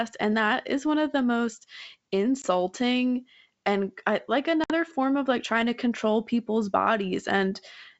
And that is one of the most insulting and I, uh, like another form of like trying to control people's bodies. And,